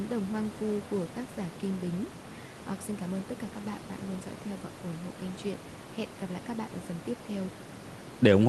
đồng hoang vu của tác giả Kim Bính. À, xin cảm ơn tất cả các bạn đã luôn dõi theo và ủng hộ kênh truyện. Hẹn gặp lại các bạn ở phần tiếp theo. Để ủng